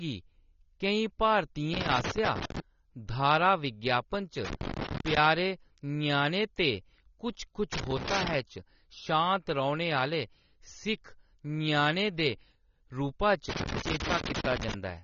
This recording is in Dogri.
गी केईं भारतियें आस्सेआं धारा विज्ञापन च प्यारे ञ्याने ते कुछ कुछ होता है च शांत रौह्‌‌‌ने आह्‌‌‌ले सिख ञ्याणे दे रूपा च चेता कीता जंदा ऐ।